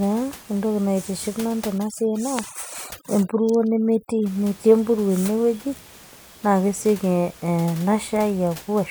taa entoki naitiship anu tena siai naa empuruo nemetii, metiii empuruo ene wueji, naa kesioki ena shai aku